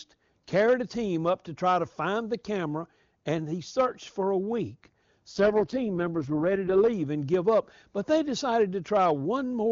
carried a team up to try to find the camera, and he searched for a week. Several team members were ready to leave and give up, but they decided to try one more